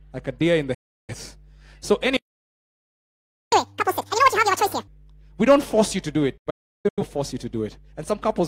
like a deer in the headlights. So, anyway, couples sit. And you know what you have? You have a choice here. We don't force you to do it. By the way, nobody will force you to do it. And some couples,